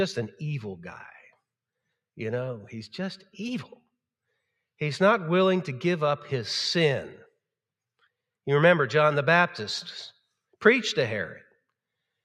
just an evil guy. You know, he's just evil. He's not willing to give up his sin. You remember John the Baptist preached to Herod